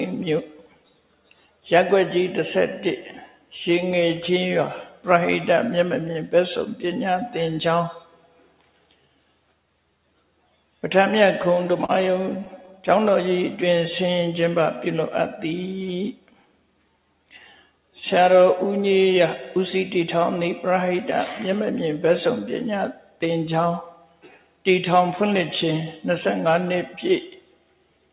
ွင်မြို့ရက်ွက်ကြီး17ရှင်ငယ်ချင်းရွာပရဟိတမြတ်မမြင်ပဲဆုံပညာသင်ချောင်းဋ္ဌာမြတ်ခုံဓမ္မယုံကျောင်းတော်ကြီးအတွင်ဆင်းခြင်းပပြုလုပ်အပ်သည်ဆရာတော်ဦးကြီးရဦးစီတီထောင်နေပရဟိတမျက်မှမြင်ဘက်ဆောင်ပညာသင်ကျောင်းတီထောင်ဖွင့်လှစ်ခြင်း25နှစ်ပြည့်